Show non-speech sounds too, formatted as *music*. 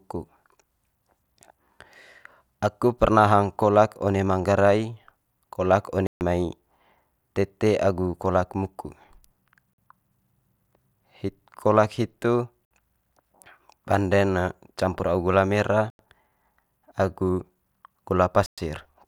muku. Aku perna hang kolak one manggarai kolak one mai tete agu kolak muku. *unintelligible* kolak hitu pande'n ne campur agu gola mera agu gula pasir